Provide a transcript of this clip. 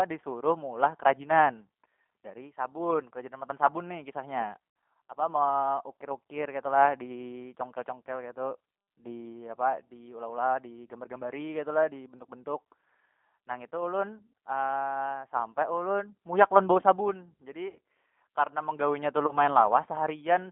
disuruh meulah kerajinan dari sabun kerajinan matan sabun ni kisahnya apa meukir- ukir ketu lah di congkel- congkel ketu di apa di ulah- ulah di gambar- gambari ketu lah di bentuk- bentuk nang itu ulun sampai ulun munyak lawan bau sabun jadi karna menggawinya tu lumayan lawas seharian